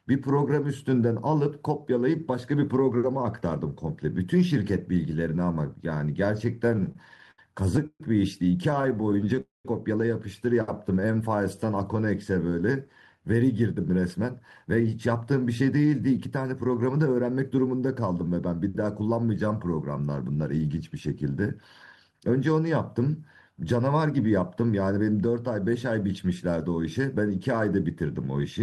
bir program üstünden alıp kopyalayıp başka bir programa aktardım komple. Bütün şirket bilgilerini ama yani gerçekten kazık bir işti. İki ay boyunca kopyala yapıştır yaptım. M-Files'tan Aconex'e böyle veri girdim resmen. Ve hiç yaptığım bir şey değildi. İki tane programı da öğrenmek durumunda kaldım ve ben bir daha kullanmayacağım programlar bunlar ilginç bir şekilde. Önce onu yaptım. Canavar gibi yaptım. Yani benim 4 ay 5 ay biçmişlerdi o işi. Ben 2 ayda bitirdim o işi.